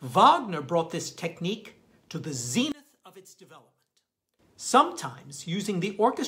Wagner brought this technique to the zenith of its development, sometimes using the orchestra